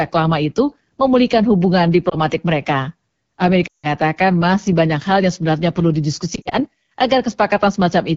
lama itu memulihkan hubungan diplomatik mereka. Amerika mengatakan masih banyak hal yang sebenarnya perlu didiskusikan agar kesepakatan semacam